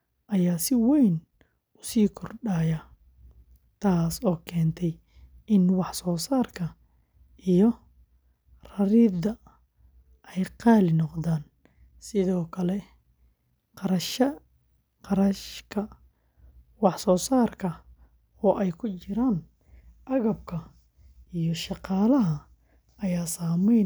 ayaa si weyn u sii kordhaya, taasoo keentay in wax soo saarka iyo raridda ay qaali noqdaan. Sidoo kale, kharashka wax soo saarka oo ay ku jiraan agabka iyo shaqaalaha ayaa saameyn